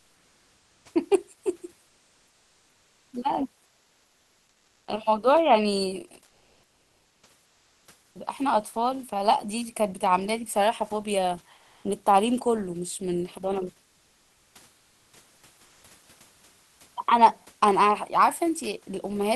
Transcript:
لا الموضوع يعني احنا اطفال فلا دي كانت بتعاملها لي بصراحة فوبيا من التعليم كله مش من الحضانة انا انا عارفة انت الامهات